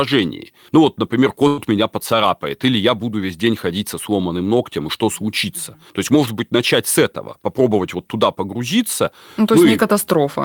воображении. Ну вот, например, кот меня поцарапает, или я буду весь день ходить со сломанным ногтем, и что случится? То есть, может быть, начать с этого, попробовать вот туда погрузиться. Ну, то есть, ну, не и... катастрофа.